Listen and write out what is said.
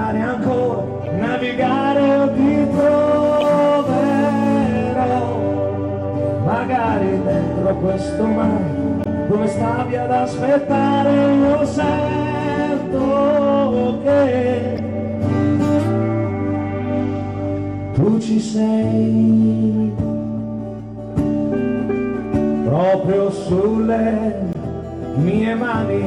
ancora, navigare io ti troverò, magari dentro questo mare come stavi ad aspettare io sento che tu ci sei proprio sulle mie mani